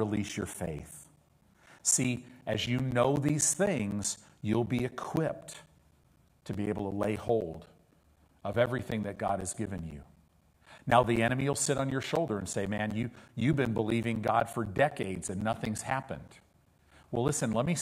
release your faith. See, as you know these things, you'll be equipped to be able to lay hold of everything that God has given you. Now, the enemy will sit on your shoulder and say, Man, you, you've been believing God for decades and nothing's happened. Well, listen, let me